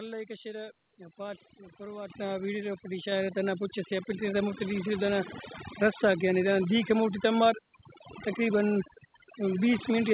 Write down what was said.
غلہ ئے کشیرہ یا پال پروال نا بیڑرہ اوفتے ٹی شاغرہ تا ہندا پُچ سے آ پلرہ تا ہموفتے ٹی صرف دانا رساک یعنی دانا دیرک ہموٹی تمار تقریباً بیس منٹ یا